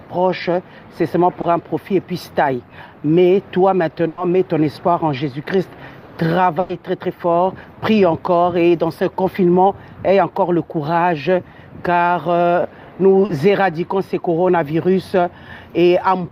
t'approchent, c'est seulement pour un profit et puis taille. Mais toi maintenant, mets ton espoir en Jésus-Christ. Travaille très très fort, prie encore et dans ce confinement, aie encore le courage car euh, nous éradiquons ce coronavirus et I'm